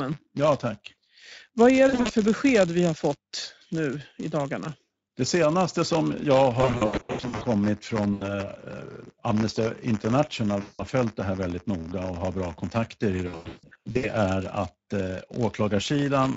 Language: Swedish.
Ja, tack. Vad är det här för besked vi har fått nu i dagarna? Det senaste som jag har hört och som har kommit från Amnesty International följt det här väldigt noga och har bra kontakter i Iran det är att eh, åklagarsidan